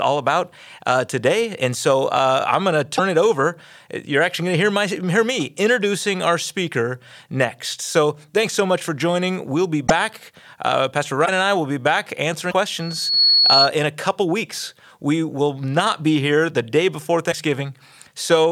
all about uh, today. And so I'm going to turn it over. You're actually going to hear my hear me introducing our speaker next. So thanks so much for joining. We'll be back. Uh, Pastor Ryan and I will be back answering questions uh, in a couple weeks. We will not be here the day before Thanksgiving. So